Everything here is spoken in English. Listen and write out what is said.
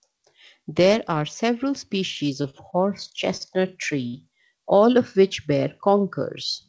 There are several species of horse chestnut tree, all of which bear conkers